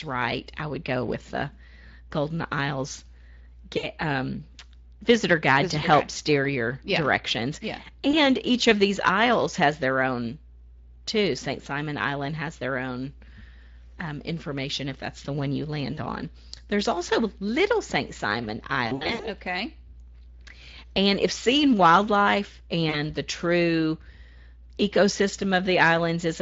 right, I would go with the Golden Isles get, um, visitor guide visitor to help guide. steer your yeah. directions. Yeah. And each of these isles has their own too. St. Simon Island has their own um, information if that's the one you land on. There's also Little St. Simon Island. Okay. And if seeing wildlife and the true ecosystem of the islands is